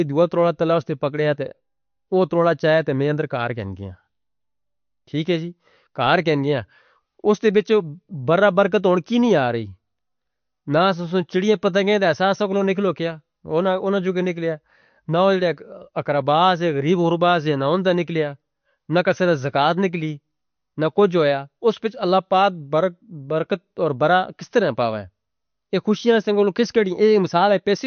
دوال تھوڑا تلاستے پکڑیا تے، وہ تھوڑا چائے تے مینہندر کار کہنگیاں۔ ٹھیک ہے جی، کار کہنگیاں۔ اس تے بچو برہ برکت اونکی نہیں آرہی۔ نہ سنسن چڑیاں پدھنگیں دا احساس اگنو نکلو کیا؟ انہاں جوں کہ نکلے ہیں۔ نہ اکرباس ہیں، غریب غربہ ہیں، نہ ان دا نکلے ہیں۔ نہ کسی دا زکاة نکلی، نہ کچھ ہویا۔ اس پر اللہ پاک برکت اور برا کس طرح پاوے؟ یہ خوشیاں سنکلو کس کڑی، یہ امثال پیسے